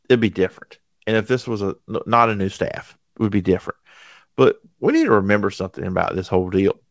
it'd be different. And if this was a not a new staff, it would be different. But we need to remember something about this whole deal.